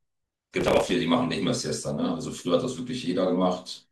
Gibt aber auch viele, die machen nicht mehr Siesta, ne? Also früher hat das wirklich jeder gemacht.